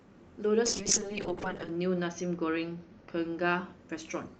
Lourdes recently opened a new Nasi Goreng Kerang restaurant